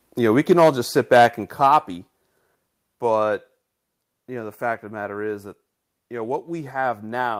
you know we can all just sit back and copy, but you know the fact of the matter is that you know what we have now